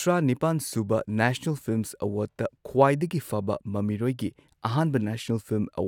ꯅꯤꯄꯥꯟꯁꯨꯕ national film ꯑꯦꯋꯥꯔ꯭ꯗꯇ ꯈ꯭ꯋꯥꯏꯗꯒꯤ ꯐꯕ ꯃꯃꯤꯔꯣꯏꯒꯤ ꯑꯍꯥꯟꯕ ꯅꯦꯁꯅꯦꯜ ꯐꯤꯜꯝ